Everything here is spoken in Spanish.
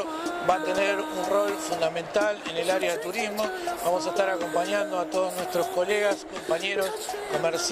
va a tener un rol fundamental en el área de turismo. Vamos a estar acompañando a todos nuestros colegas, compañeros,